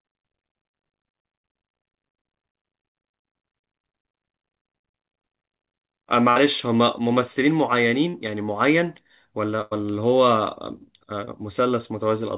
آه، معلش هما ممثلين معينين يعني معين ولا ولا اللي هو آه، آه، مثلث متوازي